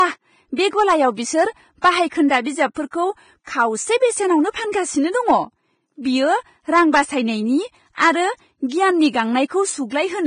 बाह! बे गलायाव बिसोर बाहायखोन्दा बिजाबफोरखौ खावसे बेसेनावनो फानगासिनो दङ। बेयो रां बासायनायनि आरो गियाननि गांनायखौ सुग्लायहोनो